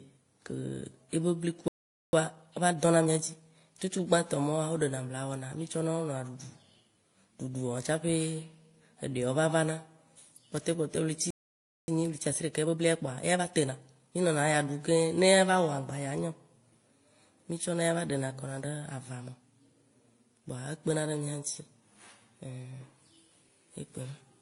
ke yebe blikua, va dɔ̃na mìa dzi. Tutugbãtɔ mɔwo wo ɖena bla wɔna, mì tsɔna wo nɔa ɖuɖu, ɖuɖua tsaƒe eɖeawo va vana, kpɔtɔa kpɔtɔa, letsi nyi, letsi asiɖeke be blia kpoa, eya va tena. Mì nɔna eya ɖu keŋ, ne eya va wɔa, mgba ya nya o. Mì tsɔna ya va ɖena kɔna ɖe ava me. Kpoa ekpena ɖe mìa ŋti, ye kpoe ma.